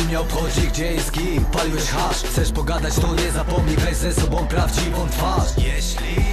mnie obchodzi gdzie i z kim paliłeś hasz Chcesz pogadać to nie zapomnij, weź ze sobą prawdziwą twarz Jeśli